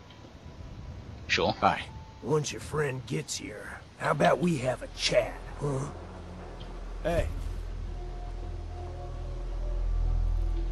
Sure. Hi. Once your friend gets here, how about we have a chat, huh? Hey.